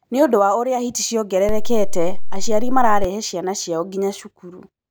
nĩ ũndũ wa ũrĩa hĩti ciongererekete aciari mararehe ciana ciao nginya cukuru